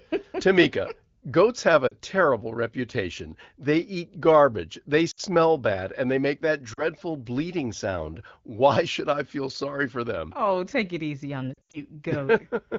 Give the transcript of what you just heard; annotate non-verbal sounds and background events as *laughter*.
*laughs* Tamika, goats have a terrible reputation. They eat garbage, they smell bad, and they make that dreadful bleating sound. Why should I feel sorry for them? Oh, take it easy on the cute goat.